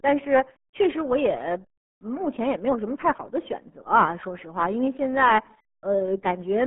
但是确实，我也目前也没有什么太好的选择啊。说实话，因为现在呃，感觉